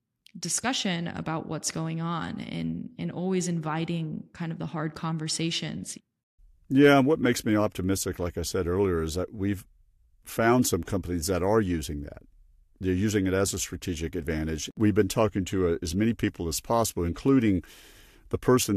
discussion about what's going on and and always inviting kind of the hard conversations. Yeah, what makes me optimistic like I said earlier is that we've found some companies that are using that. They're using it as a strategic advantage. We've been talking to uh, as many people as possible including the person